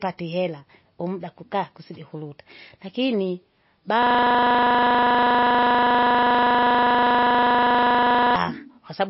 ihea, umda kukaa kusige kurut. Lakini, bado raha, kwasabu